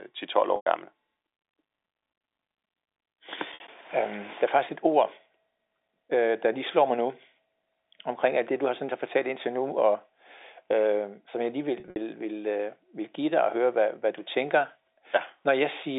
10-12 år gammel. Øhm, der er faktisk et ord, øh, der lige slår mig nu, omkring alt det, du har sådan fortalt indtil nu, og øh, som jeg lige vil, vil, vil, øh, vil give dig og høre, hvad, hvad du tænker. Ja. Når jeg siger